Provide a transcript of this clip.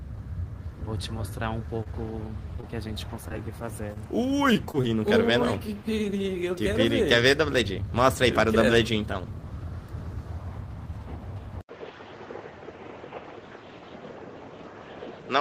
Vou te mostrar um pouco do que a gente consegue fazer. Ui, corri, não quero Ui, ver não. que perigo, eu que quero perigo. ver. Quer ver, WD? Mostra aí eu para quero. o WD então. Não?